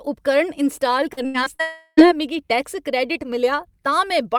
उपकरण इनस्टाल करने आस्तै मिगी टैक्स क्रैडिट मिलेआ तां में